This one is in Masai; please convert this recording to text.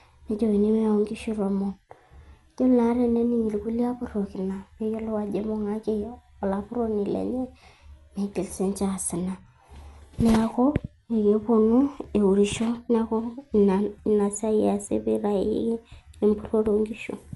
nejokini meyau inkishu tomon. ejo naa tenening' irkulie apurok ina, neyiolou ajo eibung'aki olapuroni lenye meigil sii ninche aas ina. niaku kepuonu eurisho, neeku ina siai easi pee eitayuni empurore oonkishu.